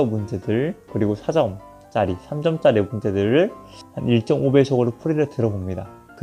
문제들 그리고 사정 3점짜리, 3점짜리 문제들을 한 1.5배속으로 풀이를 들어봅니다.